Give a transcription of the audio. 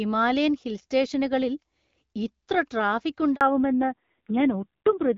Himalayan hill സ്റ്റേഷനുകളിൽ ഇത്ര traffic ഉണ്ടാവും എന്ന് ഞാൻ ഒട്ടും